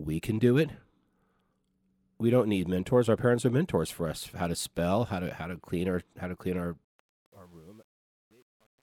we can do it. We don't need mentors. Our parents are mentors for us. How to spell, how to how to clean our how to clean our our room. They our parents